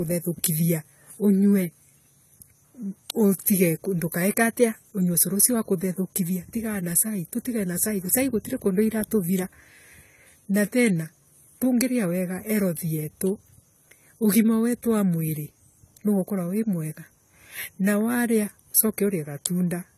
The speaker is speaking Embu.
kuthethukithia. Unywe uthire ndukekatia. unywe ucuuru ucio wa kuthethukithia tigana na cai. Tutigane na cai. Cai gutikundu iratu vira. na tena. tungiria wega healthy yetu ugima wetu wa mwiiri nugukorwa wi mwega. Na waria ucoke urie gatunda